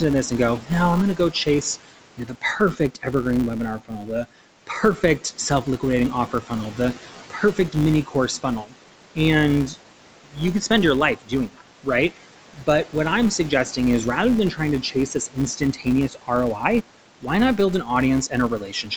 to this and go, no, I'm going to go chase, you know, the perfect evergreen webinar funnel, the perfect self liquidating offer funnel, the perfect mini course funnel. And you could spend your life doing that, right? But what I'm suggesting is rather than trying to chase this instantaneous ROI, why not build an audience and a relationship with